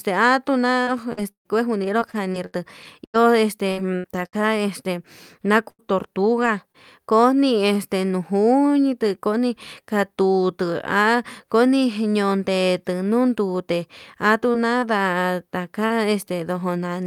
atuna, este kuejuneru karnitu iho este taka este, kanuu tortuga koni este no njunitu koni katutu ha koni yeñondeto nundute atuna nda'a taka este dojo nani,